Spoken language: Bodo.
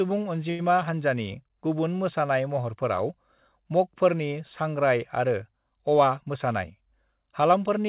सुबुं अनजिमा हानजानि गुबुन मोसानाय महरफोराव मगफोरनि सांग्राई आरो अवा मोसानाय, हालामफोरनि